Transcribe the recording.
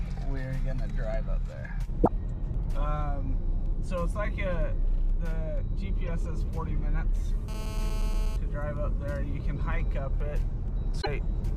we're gonna drive up there. Um, so it's like a GPS says 40 minutes to drive up there. You can hike up it straight,